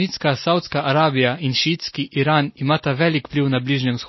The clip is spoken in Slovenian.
Sunitska Savdska Arabija in šiitski Iran imata velik vpliv na Bližnjem